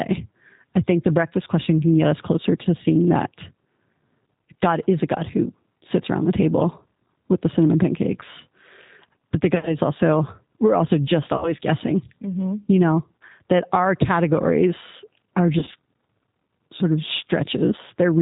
away. I think the breakfast question can get us closer to seeing that God is a God who sits around the table with the cinnamon pancakes, but the God is also we're also just always guessing. Mm-hmm. You know that our categories are just sort of stretches their